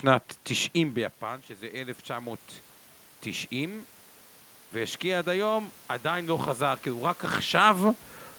בשנת 90 ביפן, שזה 1990, והשקיע עד היום, עדיין לא חזר, כי הוא רק עכשיו